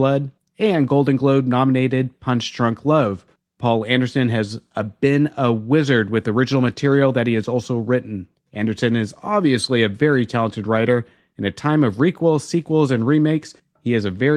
Blood, and Golden Globe nominated Punch Drunk Love. Paul Anderson has uh, been a wizard with original material that he has also written. Anderson is obviously a very talented writer. In a time of requels, sequels, and remakes, he is a very